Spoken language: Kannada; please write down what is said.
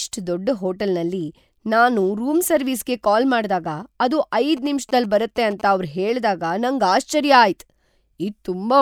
ಇಷ್ಟು ದೊಡ್ಡ ಹೋಟೆಲ್ನಲ್ಲಿ ನಾನ್ ರೂಮ್ ಸರ್ವಿಸ್ಗೆ ಕಾಲ್ ಮಾಡ್ದಾಗ ಅದು ಐದು ನಿಮಿಷದಲ್ ಬರುತ್ತೆ ಅಂತ ಅವ್ರು ಹೇಳ್ದಾಗ ನಂಗ್ ಆಶ್ಚರ್ಯ ಆಯ್ತ್. ಇದು ತುಂಬಾ